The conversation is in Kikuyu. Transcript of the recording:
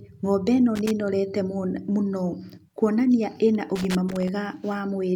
ng'ombe ĩno nĩ ĩnorete mũno kwonania ĩna ũgima mwega wa mwĩrĩ.